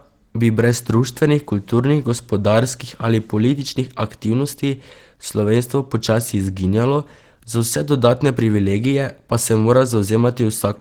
bi brez društvenih, kulturnih, gospodarskih ali političnih aktivnosti slovenstvo počasi izginjalo, za vse dodatne privilegije pa se mora zavzemati vsak